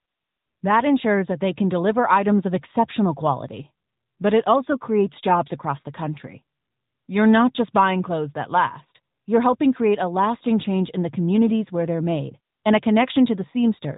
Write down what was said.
That ensures that they can deliver items of exceptional quality, but it also creates jobs across the country. You're not just buying clothes that last, you're helping create a lasting change in the communities where they're made and a connection to the seamsters,